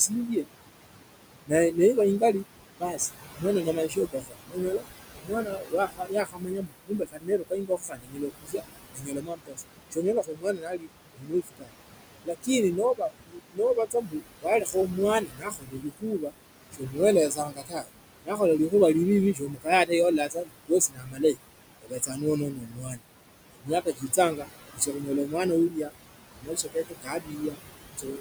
ulisie ne neba ingali basi mwene ne masha ko khola nonyola mwana yakhamanya mbu kumbe kata neruda ingokho nyala khukusia nenyola mo ambesa seonyala khunyola omwana ne ali muifi ta lakini noba mbu walekha omwana nakhola lukhuwa soumelezanga tawe nakhole likhuwa libi se omukayanga tawe iibe olalanga khuli kesi ne amalayo obecha noonenia omwana. msaka chichanga wicha khunyola mwana ulia amaisha like kabiya ulicha khunyola